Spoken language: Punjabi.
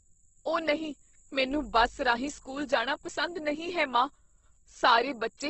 ਓਹ ਨਹੀਂ! ਮੈਨੂੰ ਬੱਸ ਰਾਹੀਂ ਸਕੂਲ ਜਾਣਾ ਪਸੰਦ ਨਹੀਂ ਹੈ, ਮਾਂ। ਸਾਰੇ ਬੱਚੇ